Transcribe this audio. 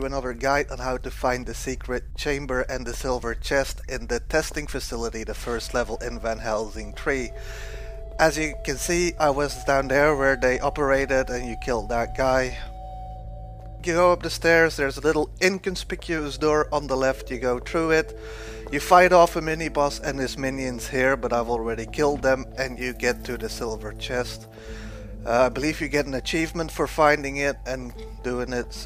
another guide on how to find the secret chamber and the silver chest in the testing facility, the first level in Van Helsing 3. As you can see, I was down there where they operated and you killed that guy. You go up the stairs, there's a little inconspicuous door on the left, you go through it. You fight off a mini-boss and his minions here, but I've already killed them and you get to the silver chest. Uh, I believe you get an achievement for finding it and doing it,